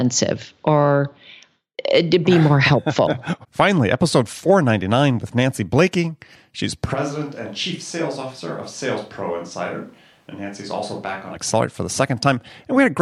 offensive or uh, to be more helpful. Finally, episode 499 with Nancy Bleeke. She's president and chief sales officer of Sales Pro Insider. And Nancy's also back on Accelerate for the second time. And we had a